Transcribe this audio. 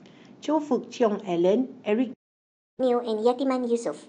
Choe Fook Cheong Alan Eric Neo and Yatiman Yusof